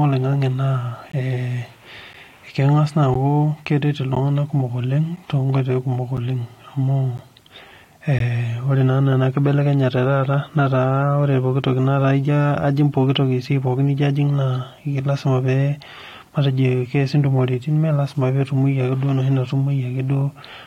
oloingangi naa kengas aaku keret ltunganak kumok oleng tonkatitin kumok amu ore naa enakibelekenya etaata ata ijo ajing enkae wueji na lasima melasima petumoi enoshi natumoi duo